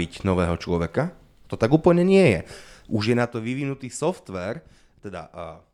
nového človeka. To tak úplne nie je. Už je na to vyvinutý software, teda